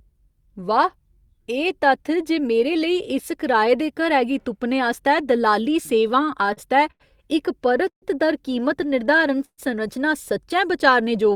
वाह्, एह् तत्थ जे मेरे लेई इस कराए दे घरै गी तुप्पने आस्तै दलाली सेवां आस्तै इक परत दर कीमत निर्धारण संरचना सच्चैं बचारने जोग